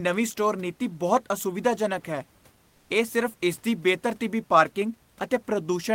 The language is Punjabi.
ਨਵੀਂ ਸਟੋਰ ਨੀਤੀ ਬਹੁਤ ਅਸੁਵਿਧਾਜਨਕ ਹੈ ਇਹ ਸਿਰਫ਼ ਇਸ ਦੀ ਬੇਤਰਤੀਬੀ ਪਾਰਕਿੰਗ ਅਤੇ ਪ੍ਰਦੂਸ਼ਣ